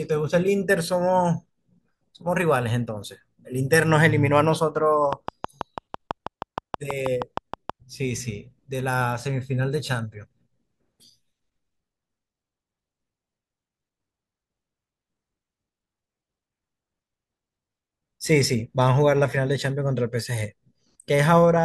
te gusta el Inter, somos Somos rivales entonces. El Inter nos eliminó a nosotros de, sí, sí, de la semifinal de Champions. Sí, sí, van a jugar la final de Champions contra el PSG, que es ahora